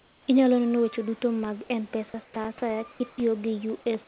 Inyalo nono weche duto mag M-Pesa sa asaya kitiyo gi USSD.